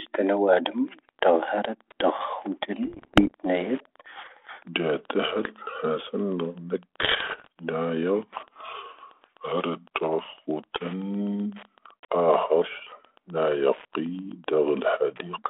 ⵏ'ⵉⴷⵎⵉⴳ ⵓⵍ ⴽⴰⴼⴰ